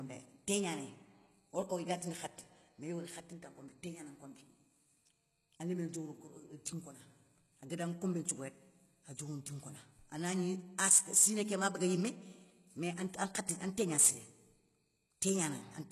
nkompé té gnanéy, or ko igatini khati, mé yogoni khati nta kombé tégnana nkombé. Alémé diowono gor dinkona, agada nkombé sougou rek, adiowono dinkona anagni ass siné ké ma baga miyé, mé an khati te an nté gna siréne, tégnanŋa, an